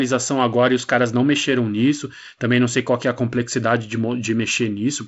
atualização agora e os caras não mexeram nisso. Também não sei qual que é a complexidade de, de mexer nisso,